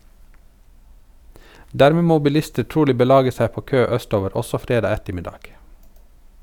Dermed må bilister trolig belage seg på kø østover også fredag ettermiddag.